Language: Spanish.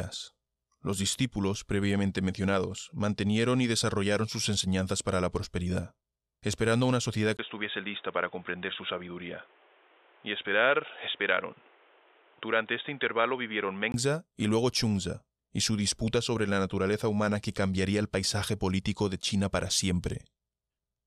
ideas. Los discípulos, previamente mencionados, mantenieron y desarrollaron sus enseñanzas para la prosperidad, esperando a una sociedad que estuviese lista para comprender su sabiduría. Y esperar, esperaron. Durante este intervalo vivieron Mengzi y luego Chungza, y su disputa sobre la naturaleza humana que cambiaría el paisaje político de China para siempre.